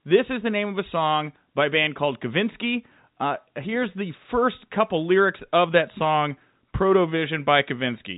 This is the name of a song by a band called Kavinsky. Uh, here's the first couple lyrics of that song, Protovision by Kavinsky.